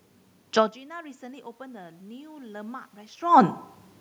Georgina recently opened a new lemang restaurant